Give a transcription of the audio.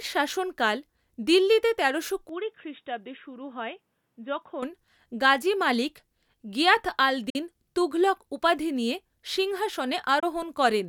শাসনকাল দিল্লীতে তেরোশো কুড়ি খ্রিষ্টাব্দে শুরু হয় যখন গাজী মালিক গিয়াথ আল দিন তুঘলক উপাধি নিয়ে সিংহাসনে আরোহণ করেন।